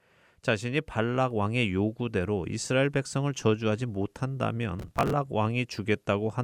자신이 발락 왕의 요구대로 이스라엘 백성을 저주하지 못한다면 발락 왕이 주겠다고 한